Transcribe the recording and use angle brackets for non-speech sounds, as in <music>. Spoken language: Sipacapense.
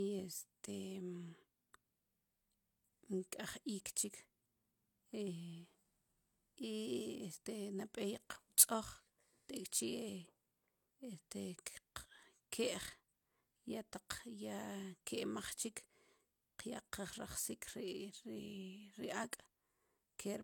i este nk'ej iik chik i <hesitation> este nab'ey qwtz'ooj tek'chi este qke'j ya taq ya kema'j chik kyaqaj rajsik ri ri ak' ke